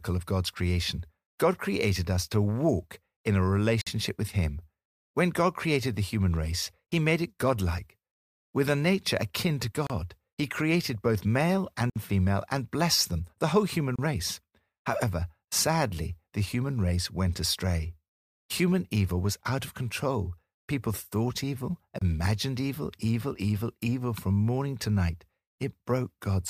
of God's creation. God created us to walk in a relationship with Him. When God created the human race, He made it godlike. With a nature akin to God, He created both male and female and blessed them, the whole human race. However, sadly, the human race went astray. Human evil was out of control. People thought evil, imagined evil, evil, evil, evil from morning to night. It broke God's